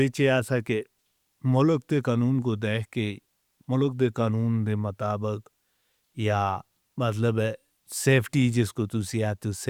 زیادہ کے قانون کو دیکھ کے مُدّے قانون دے ماتا ورت یا مطلب ہے سیفٹی جسکو تُلسیا تو